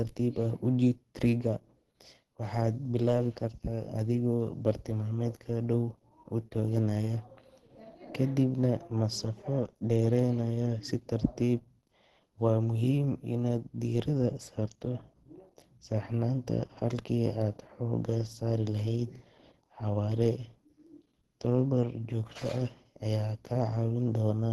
tartiib ah u jiid trigger-ka. Waxaad bilaabi kartaa adigoo bartilmaameedka dhow u tooganaya, kadibna masaafo dheeraynaya si tartiib tartiib ah. Waa muhiim inaad diirada saarto saxnaanta halkii aad xooga saari lahayd xawaare. Tababar joogto ah ayaa kaa caawin doona